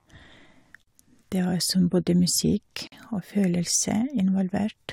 Det har som både musikk og følelse involvert.